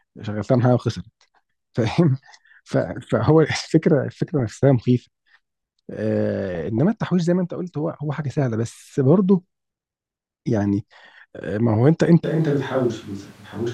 شغلتها معايا وخسرت فاهم ف- فهو الفكره الفكره نفسها مخيفه آه انما التحويش زي ما انت قلت هو هو حاجه سهله بس برضه يعني آه، ما هو انت انت انت بتحوش فلوسك بتحوشها